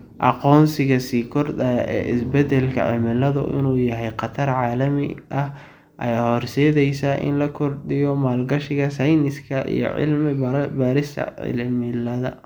Aqoonsiga sii kordhaya ee isbeddelka cimiladu inuu yahay khatar caalami ah ayaa horseedaysa in la kordhiyo maalgashiga sayniska iyo cilmi-baarista cimilada.